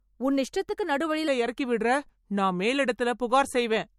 உன் இஷ்டத்துக்கு நடு வழில எறக்கி விடுற, நான் மேலிடத்துல புகார் செய்வேன்.